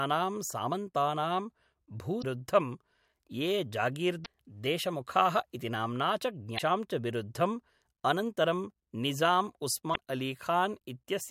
सामन्तानां विरुद्धं, ये जागीरदार् देशमुखाः इति नाम्ना च तेषां च विरुद्धम्, अनन्तरं निज़ाम् उस्मान् अलीखान् इत्यस्य